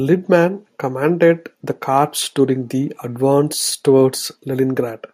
Lindemann commanded the corps during the advance towards Leningrad.